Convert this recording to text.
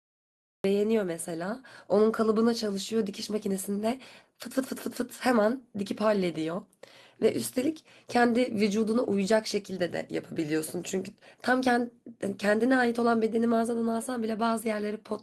kıyafeti beğeniyor mesela. Onun kalıbına çalışıyor dikiş makinesinde fıt fıt fıt fıt fıt hemen dikip hallediyor. Ve üstelik kendi vücuduna uyacak şekilde de yapabiliyorsun. Çünkü tam kend- kendine ait olan bedeni mağazadan alsan bile bazı yerleri potluk